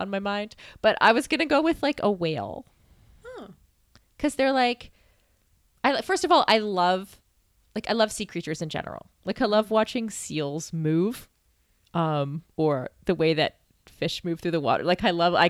on my mind. But I was gonna go with like a whale, because huh. they're like, I first of all I love like I love sea creatures in general. Like I love watching seals move, um, or the way that fish move through the water. Like I love I